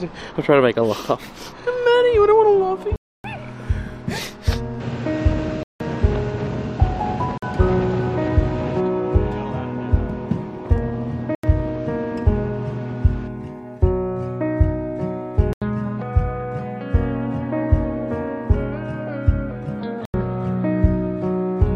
I'm trying to make a laugh. Maddie, I don't want to laugh at you.